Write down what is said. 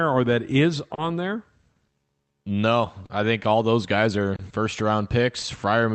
or that is on there? No, I think all those guys are first round picks. Freiermuth